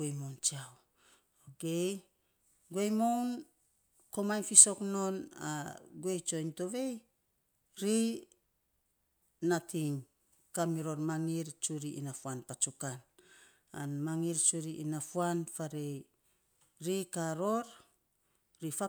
guei moun tsiau. ok guei fisok non a guei tsoiny tovei, ri nating kamiror mangir tsuri inafuan patsukan. An tsuri inafuan farei ri ka ror ri